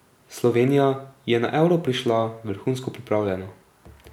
Slovenija je na Euro prišla vrhunsko pripravljena.